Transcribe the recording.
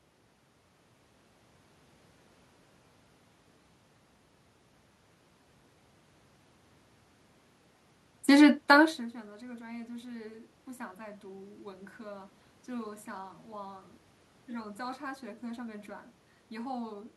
其实当时选择这个专业就是不想再读文科了，就想往这种交叉学科上面转，以后